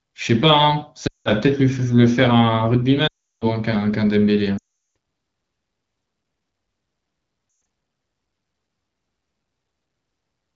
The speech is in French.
je sais pas, hein. Ça, va peut-être lui f- le faire un rugbyman hein, qu'un qu'un Dembélé. hein.